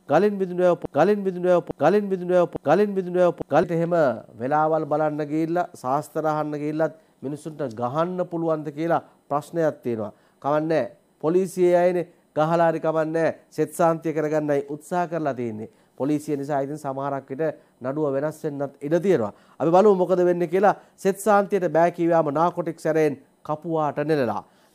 එහෙම වෙලාවල් බලන්න ගිහිල්ලා ශාස්ත්‍ර අහන්න ගිහිල්ලත් මිනිස්සුන්ට ගහන්න පුළුවන්ද කියලා ප්‍රශ්නයක් තියෙනවා. කවන්නේ පොලිසිය අයනේ ගහලා හරි කවන්නේ සෙත් සාන්තිය කරගන්නයි උත්සාහ කරලා තියෙන්නේ. පොලිසිය නිසා ඉතින් සමහරක් විට නඩුව වෙනස් වෙන්නත් ඉඩ තියෙනවා. අපි බලමු මොකද වෙන්නේ කියලා සෙත් සාන්තියට බෑ කියාම නාකොටික් සැරෙන් කපුවාට නෙලලා